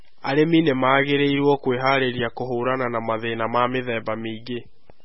Arĩmi magĩrĩirũo kwiharĩria kũhũrana na mathĩna ma mĩthemba mĩingĩ